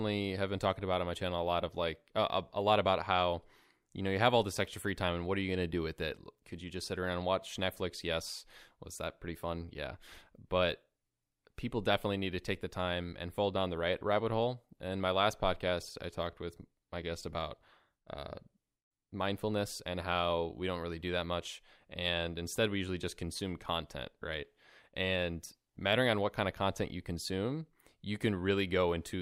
definitely have been talking about on my channel a lot of like uh, a, uh, a lot about how you know you have all this extra free time and what are you going to do with it? Could you just sit around and watch Netflix? Yes. Was that pretty fun? Yeah. But people definitely need to take the time and fall down the right rabbit hole. And my last podcast, I talked with my guest about uh, mindfulness and how we don't really do that much, and instead we usually just consume content, right? And mattering on what kind of content you consume you can really go into